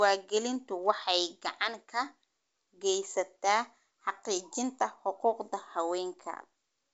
Diiwaangelintu waxay gacan ka geysataa xaqiijinta xuquuqda haweenka.